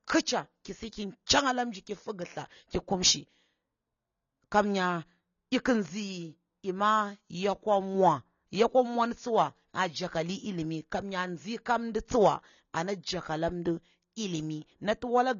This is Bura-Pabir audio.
kitcha, ki si ki ntchnga la mji, ki figilta ki kumshi kamnya nzi ima yakwa mwa, yakwa mwa ntsiwa a jaktali ilimi kamnya yatsi ka mdi tsuwa ana jakala mdi ilimi ti wala